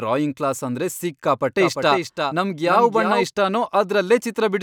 Drawing class ಅಂದ್ರೆ ಸಿಕ್ಕಾಪಟ್ಟೆ ಇಷ್ಟ. ನಮ್ಗ್ ಯಾವ್ ಬಣ್ಣ ಇಷ್ಟನೋ ಅದ್ರಲ್ಲೇ ಚಿತ್ರ